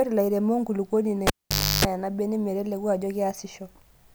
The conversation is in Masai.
ilairemok enkulukuoni enaa enabebek meteleku ajo keasishoo.